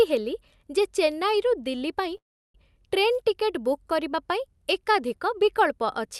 ହେଲି ଯେ ଚେନ୍ନାଇରୁ ଦିଲ୍ଲୀ ପାଇଁ ଟ୍ରେନ୍ ଟିକେଟ୍ ବୁକ୍ କରିବା ପାଇଁ ଏକାଧିକ ବିକଳ୍ପ